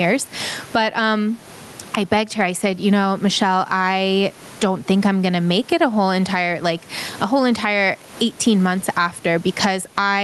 years. But um I begged her. I said, you know, Michelle, I don't think I'm going to make it a whole entire, like a whole entire 18 months after because I